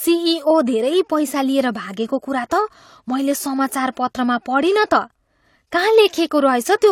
CEO धेरै पैसा लिएर भागेको कुरा त मैले समाचारपत्रमा पढिनँ त। कहाँ लेखिएको रहेछ त्यो